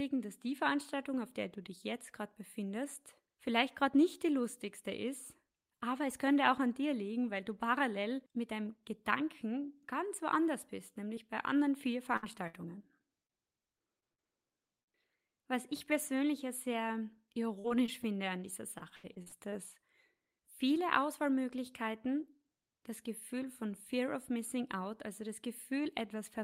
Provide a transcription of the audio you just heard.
dass die Veranstaltung, auf der du dich jetzt gerade befindest, vielleicht gerade nicht die lustigste ist, aber es könnte auch an dir liegen, weil du parallel mit deinem Gedanken ganz woanders bist, nämlich bei anderen vier Veranstaltungen. Was ich persönlich ja sehr ironisch finde an dieser Sache ist, dass viele Auswahlmöglichkeiten das Gefühl von Fear of Missing Out, also das Gefühl, etwas